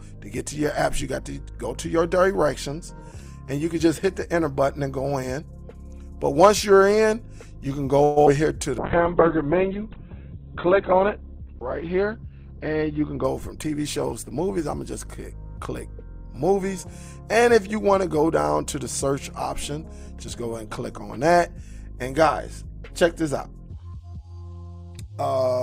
to get to your apps you got to go to your directions and you can just hit the enter button and go in but once you're in you can go over here to the hamburger menu click on it right here and you can go from tv shows to movies i'm gonna just click click movies and if you want to go down to the search option just go and click on that and guys check this out uh,